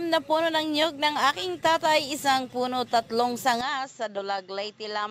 na puno ng nyog ng aking tatay, isang puno tatlong sanga sa Dulag, Leyte lamang